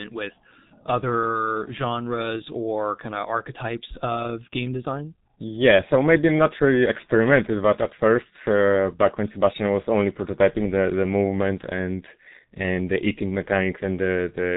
with other genres or kind of archetypes of game design? Yeah, so maybe not really experimented, but at first, uh, back when Sebastian was only prototyping the, the movement and and the eating mechanics and the, the